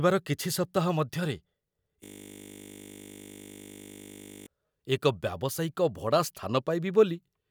କିଛି ସପ୍ତାହ ମଧ୍ୟରେ ଏକ ବ୍ୟାବସାୟିକ ଭଡ଼ା ସ୍ଥାନ ପାଇବି ବୋଲି